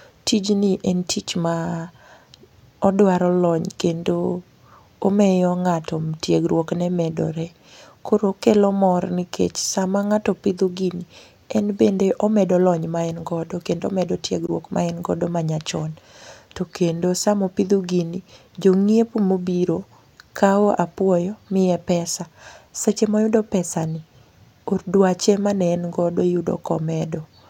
tijni en tich ma odwaro lony kendo omiyo ng'ato tiegruokne medore. Koro okelo mor nikech sama ng'ato pidho gini enbende omedo lony maengodo kendo omedo tiegruok maengodo manyachon to kendo samopidho gini jong'iepo mobiro kawo apuoyo miye pesa, seche moyudo pesa ni dwache mane engodo yudo komedo